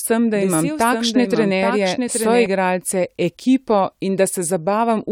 Vesel sem, da imam takšne trenerje, soigralce, ekipo in da se zabavam